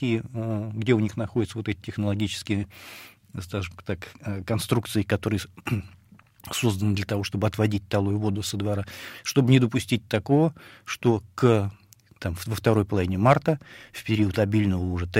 такие, где у них находятся вот эти технологические, скажем так, конструкции, которые созданы для того, чтобы отводить талую воду со двора, чтобы не допустить такого, что к там, во второй половине марта, в период обильного уже